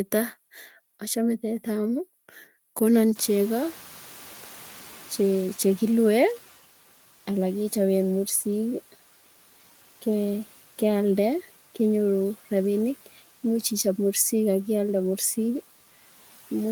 teta. Achame teta amuu konan chegoo, che chekilue alak ichopee mursiki, kee kealde kenyoru rapinik muuch ichop mursik akialde mursiik muuch